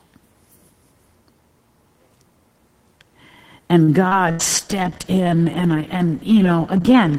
and God stepped in and I and you know again